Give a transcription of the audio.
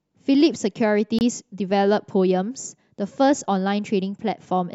Phillip Securities developed Poems the first online trading platform